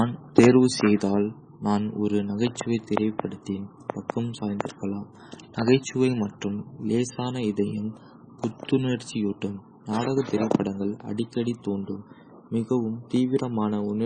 தேர்வு செய்தால், நான் ஒரு நகைச்சுவைத் திரைப்படத்தின் பக்கம் சாய்ந்திருக்கலாம். நகைச்சுவை மற்றும் லேசான இதயம் புத்துணர்ச்சியூட்டும், நாடகத் திரைப்படங்கள் அடிக்கடி தூண்டும் மிகவும் தீவிரமான